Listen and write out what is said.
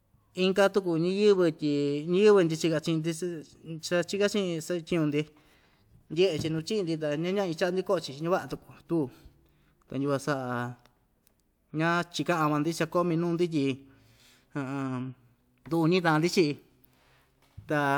inka tuku ñiyɨvɨ tyi ñiyɨvɨ ndyachika chiꞌin‑ndi sskk cha chika chiꞌin sɨtyiñu‑ndi ndyeꞌe‑chi nuu chiꞌi‑ndi ta ña ñaꞌñi chaꞌa‑ndi koꞌo‑chi ñavaꞌa tuku tuu ta yukuan saꞌa ña chikan ama‑ndi cha koꞌo minuu‑ndi tyi ndu uñi taꞌan‑ndi chiꞌi ta